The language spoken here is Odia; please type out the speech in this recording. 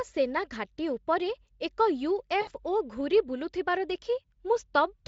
ସେନା ଘାଟି ଉପରେ ଏକ ୟୁ.ଏଫ୍.ଓ. ଘୁରି ବୁଲୁଥିବାର ଦେଖି ମୁଁ ସ୍ତବ୍ଧ।